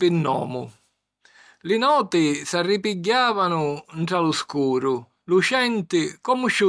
pi nomu. Li noti s’arripigghiàvanu ntra lu scuru, lucenti comu